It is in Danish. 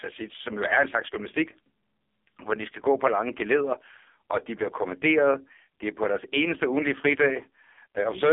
eksercits, som jo er en slags gymnastik, hvor de skal gå på lange geleder, og de bliver kommanderet. Det er på deres eneste ugenlige fridag, Øh, om